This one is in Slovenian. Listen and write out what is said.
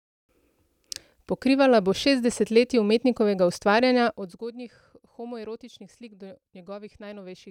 Pokrivala bo šest desetletij umetnikovega ustvarjanja, od zgodnjih homoerotičnih slik do njegovih najnovejših